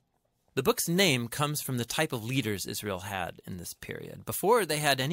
The book's name comes from the type of leaders Israel had in this period. Before they had any